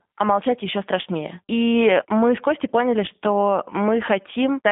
а молчать еще страшнее. И мы с Костей поняли, что мы хотим